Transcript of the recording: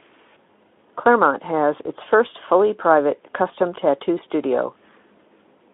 Claremont has its first fully private custom tattoo studio.